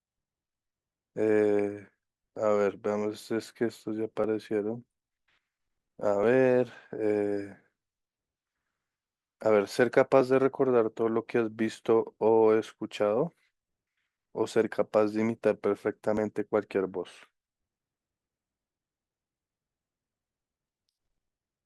Eh, a ver, veamos, es que estos ya aparecieron. A ver, eh, A ver, ser capaz de recordar todo lo que has visto o escuchado, o ser capaz de imitar perfectamente cualquier voz.